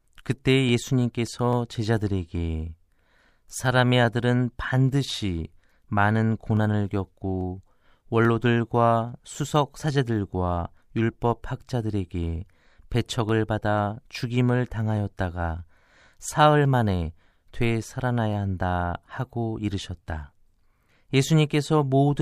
그때 예수님께서 제자들에게 사람의 아들은 반드시 많은 고난을 겪고 원로들과 수석 사제들과 율법 학자들에게 배척을 받아 죽임을 당하였다가 사흘 만에 되 살아나야 한다 하고 이르셨다. 예수님께서 모든